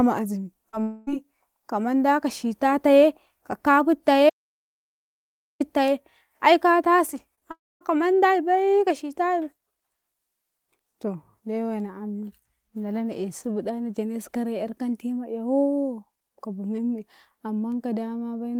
ma azumi, ammani ka manda ka shitataye ka kafittaye jitaye aika tasi ka mandai bai ka shita to lewaina ayen nadalo na esu buda na janesu kare 'yar kanti ma yawo ka guna yam amma ka damabai